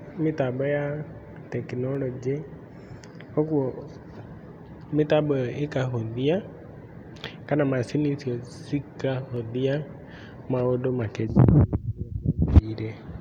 mĩtambo ya tekinoronjĩ. Ũguo mĩtambo ĩyo ĩkahũthia kana macini icio cikahũthia maũndũ makĩria.